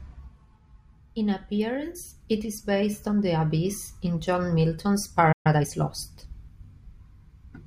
In appearance, it is based on the Abyss in John Milton's "Paradise Lost".